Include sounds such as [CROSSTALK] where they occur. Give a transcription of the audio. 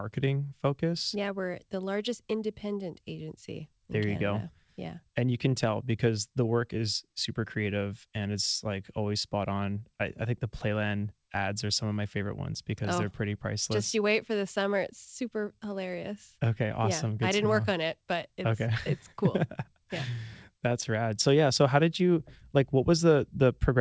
marketing focus. Yeah, we're the largest independent agency. there Canada. you go. Yeah. And you can tell because the work is super creative and it's like always spot on. I, I think the Playland ads are some of my favorite ones because oh, they're pretty priceless. Just you wait for the summer. It's super hilarious. Okay, awesome. Yeah. I didn't work on it, but it's okay. it's cool. [LAUGHS] yeah. That's rad. So yeah, so how did you like what was the the progression